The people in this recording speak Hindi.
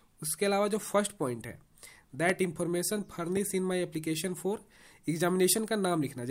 उसके अलावा जो फर्स्ट पॉइंट है that information furnish in my application for examination का नाम लिखना